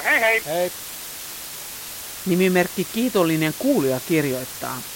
hei hei! Hei! Nimimerkki Kiitollinen kuulija kirjoittaa.